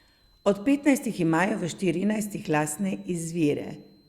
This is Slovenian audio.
Od petnajstih imajo v štirinajstih lastne izvire.